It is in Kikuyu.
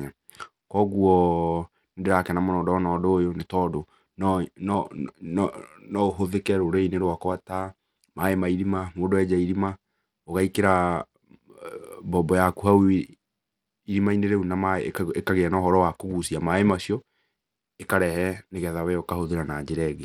Kuoguo nĩndĩrakena mũno ndona ũyũ, nĩtondũ no no no no ũhũthĩke rũrĩrĩ-inĩ rwakwa ta maĩ ma irima. Mũndũ enja irima, ũgekĩra mbombo yaku hau irima-inĩ rĩu na maĩ ĩkagĩa na ũhoro wa kũgucia maĩ macio, ĩkarehe nĩgetha wee ũkahũthĩra na njĩra ĩngĩ.